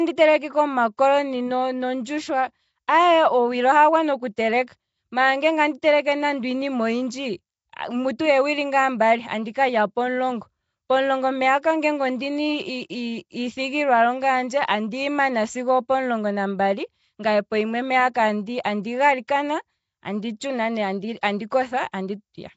andi teleke ike omakoloni nondjushwa, owili oha gwana oku teleka, maala ngele andi teleke nande iinima oyindji, mutu eewili ngaa mbali, andi kalya pomulongo, okuza pomulongo mpeya ka ngele ondina iithigilwa longa yandje, andiyi mana sigo opo mulongo nambali, ngaye pohimwe andi andi galikana, andi tshuna ne andi kotha, iyaa.